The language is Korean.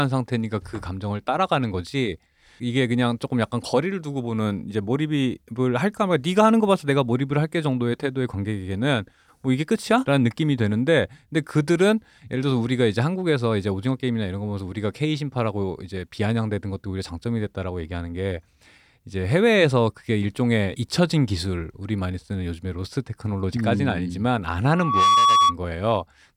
한 상태니까 그 감정을 따라가는 거지 이게 그냥 조금 약간 거리를 두고 보는 이제 몰입을 할까 말까 네가 하는 거 봐서 내가 몰입을 할게 정도의 태도의 관객에게는 뭐 이게 끝이야? 라는 느낌이 되는데 근데 그들은 예를 들어서 우리가 이제 한국에서 이제 오징어 게임이나 이런 거 보면서 우리가 K 심파라고 이제 비아냥대던 것도 우리 려 장점이 됐다라고 얘기하는 게 이제 해외에서 그게 일종의 잊혀진 기술, 우리 많이 쓰는 요즘에 로스트 테크놀로지까지는 음. 아니지만 안 하는 무언가가 된 거예요.